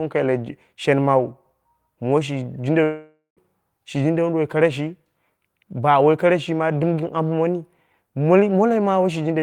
wun kaila shenmaawu. Mu woi shi jinda shi jinda wonduwoi kara shi ba wai kara shima ɗɨm gɨn ambo maani mol moloi ma woi shi jindaiyu,